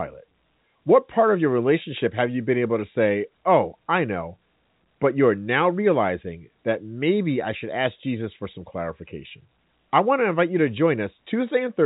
What part of your relationship have you been able to say, Oh, I know, but you're now realizing that maybe I should ask Jesus for some clarification? I want to invite you to join us Tuesday and